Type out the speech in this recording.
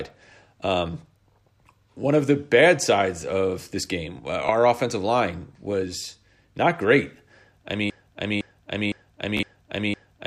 Um, one of the bad sides of this game, uh, our offensive line was not great. I mean,